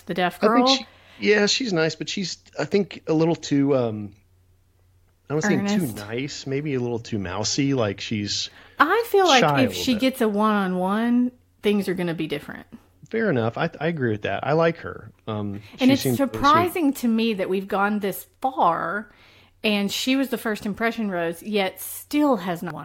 The deaf girl. I think she, yeah, she's nice, but she's I think a little too um I was saying too nice, maybe a little too mousy, like she's I feel like if she bit. gets a one on one, things are gonna be different. Fair enough. I, I agree with that. I like her. Um, and it's surprising to me that we've gone this far and she was the first impression rose, yet still has not one